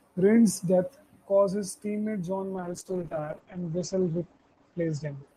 Rindt's death caused his teammate John Miles to retire and Wisell replaced him.